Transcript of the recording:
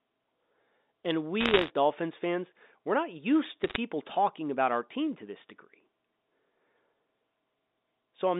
And we as Dolphins fans, we're not used to people talking about our team to this degree. So I'm